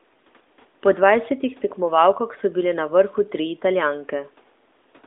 Po dvajsetih tekmovalkah so bile na vrhu tri Italijanke.